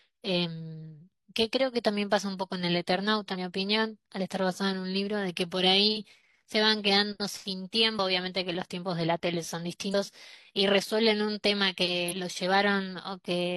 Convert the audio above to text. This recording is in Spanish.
em, que creo que también pasa un poco en el Eternauta, mi opinión, al estar basado en un libro, de que por ahí se van quedando sin tiempo, obviamente que los tiempos de la tele son distintos, y resuelven un tema que lo llevaron o que